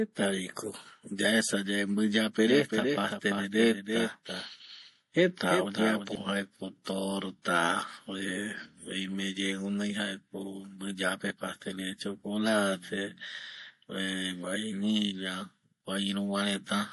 Jeta vi ko yaesa yae mbɨyape reta pastele reta jeta oyeapo jaeko torta oime ye guɨnoi mbɨyape jaeko pasteles de chocolate, imilla jokua iru va reta